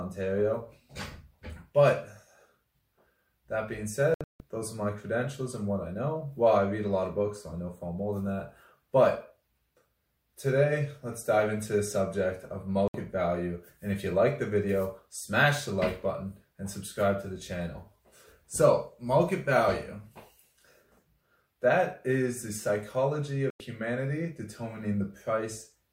Ontario. But that being said, those are my credentials and what I know. Well, I read a lot of books, so I know far more than that. But today, let's dive into the subject of market value. And if you like the video, smash the like button and subscribe to the channel. So, market value that is the psychology of humanity determining the price